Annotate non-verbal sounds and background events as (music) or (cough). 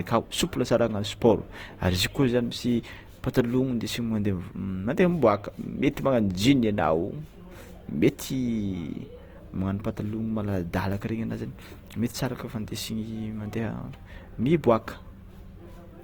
akao souple tsara agnagno sport ary zio misy koa zany patalôgno mandeha (hesitation) mandeha mibôaka mety mangnano jean enao mety magnano patalôgno malaladalaka regny anao mety tsy araka fandesina mandeha miboaka.